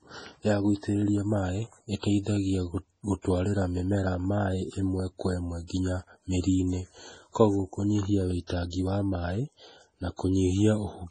ya gũitĩrĩria maaĩ ĩteithaigia gũtwarĩra mĩmera maaĩ ĩmwe kwa ĩmwe nginya mĩrinĩ, koguo kũnyihia ũitangi wa maaĩ na kũnyihia ũhuki